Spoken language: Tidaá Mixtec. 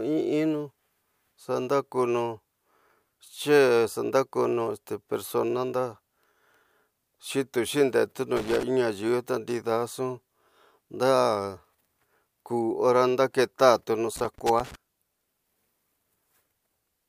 ñinu xa ñxda ñuni ñxe xa ñndakunu persona ñnda ñxitu xi ñdetunu yara ñin ña ñyiñ te ñndida ñxu da ku ora nda ketatunu xakua.